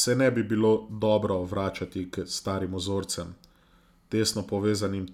se ne bi bilo dobro vračati k starim vzorcem, tesno povezanim